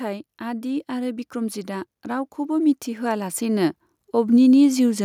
आदि आरो बिक्रमजितआ रावखौबो मिथिहोयालासैनो अभनिनि जिउजों